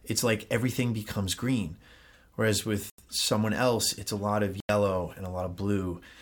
it's like everything becomes green. Whereas with someone else, it's a lot of yellow and a lot of blue